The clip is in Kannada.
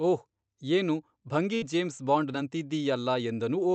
ಓಹ್ ಏನು ಭಂಗಿಜೇಮ್ಸ್ ಬಾಂಡ್‌ನಂತಿದ್ದೀಯಲ್ಲಾ ಎಂದನು